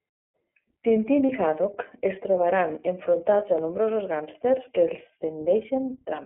Tintin i Haddock es trobaran enfrontats a nombrosos gàngsters que els tendeixen